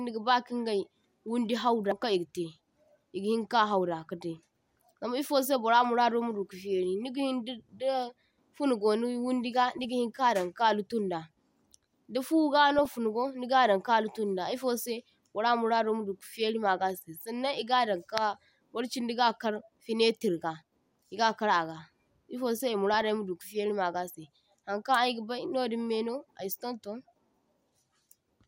gaba kingai windi hauda kaŋ igite, igihinka hauda kate, zam ifose bara murado maduka fer, nigihin di da fune goni wundiga nigihin kadaŋ ka luttun da, da fugano funnego nigadaŋ ka luttun da, ifose bara murado maduka feri magase Saŋnaŋ igadaŋ ka barchindi gakar finetir ga igakar aga ifose muradai maduka feri magase haŋkaŋ aigabai meno aisi tuntun. toh – toh